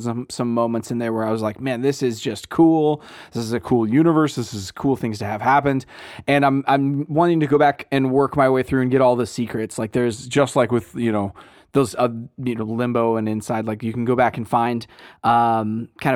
some some moments in there where I was like, man, this is just cool. This is a cool universe. This is cool things to have happened, and I'm I'm wanting to go back and work my way through and get all the secrets. Like there's just like with you know those uh, you know limbo and inside like you can go back and find um, kind